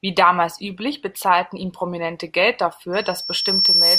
Wie damals üblich, bezahlten ihm Prominente Geld dafür, dass bestimmte Meldungen